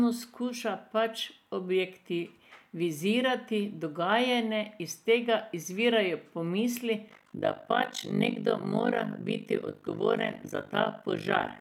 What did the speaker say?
skuša pač objektivizirati dogajanje in iz tega izvirajo pomisli, da pač nekdo mora biti odgovoren za ta požar.